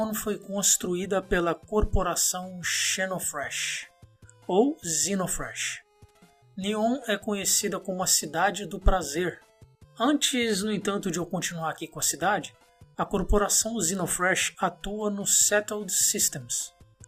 foi construída pela corporação Xenofresh ou Xenofresh, Lyon é conhecida como a Cidade do Prazer. Antes, no entanto, de eu continuar aqui com a cidade, a corporação Xenofresh atua no Settled Systems.